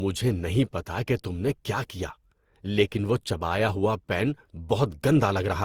مجھے نہیں پتہ کہ تم نے کیا کِیا لیکن وہ چبایا ہوا پین بہت گندا لگ رہا